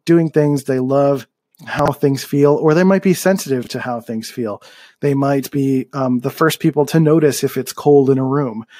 doing things, they love how things feel, or they might be sensitive to how things feel. They might be um, the first people to notice if it's cold in a room.